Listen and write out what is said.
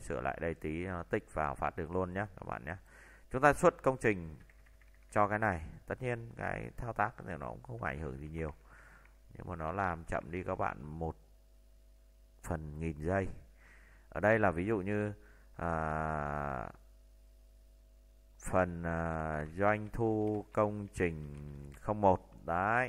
sửa lại đây tí nó tích vào phát được luôn nhé các bạn nhé chúng ta xuất công trình cho cái này tất nhiên cái thao tác này nó cũng không ảnh hưởng gì nhiều nhưng mà nó làm chậm đi các bạn một phần nghìn giây ở đây là ví dụ như à, phần uh, doanh thu công trình 01 đấy